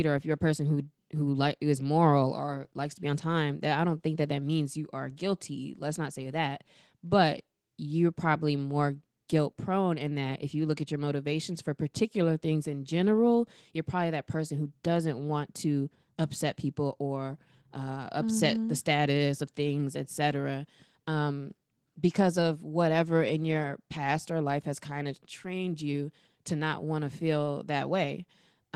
if you're a person who who like is moral or likes to be on time that i don't think that that means you are guilty let's not say that but you're probably more guilt prone in that if you look at your motivations for particular things in general you're probably that person who doesn't want to upset people or uh, upset mm-hmm. the status of things etc um, because of whatever in your past or life has kind of trained you to not want to feel that way